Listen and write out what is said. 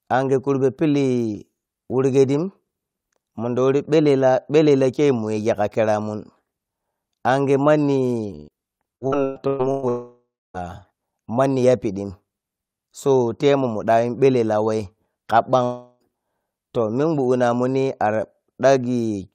ange kurbe pili wurgeddin munda wuryi ɓelela ɓelela kei muyigi ka kiramun ange manni whoo nap tomon who manni yapidin so temo muɗayi ɓelela whei ka ɓang toh minguɗɗinamunni ara dogi